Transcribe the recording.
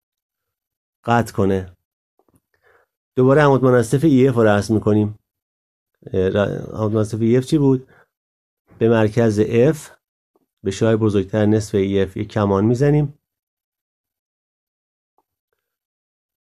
قطع کنه دوباره عمود منصف اف رو رسم میکنیم عمود منصف اف چی بود؟ به مرکز اف به شای بزرگتر نصف اف یک کمان میزنیم